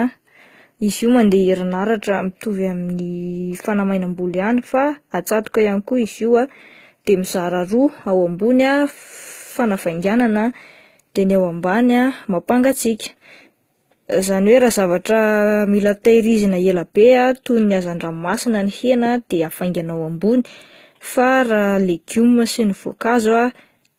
izy io mandeha herinaratra mitovy amin'ny fanamainam-bolo ihany fa atsatoka ihany koa izy io ah, de mizara roa ao ambony f-fanavainganana de ny ao ambany ah mampangatsiaka izany hoe raha zavatra mila tehirizina ela be toy ny hazan-dranomasina ,ny hena, de havaingana ao ambony fa raha legioma sy ny voankazo ah